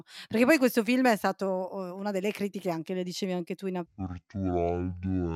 Perché poi questo film è stato una delle critiche, anche le dicevi anche tu in apertura, Aldo,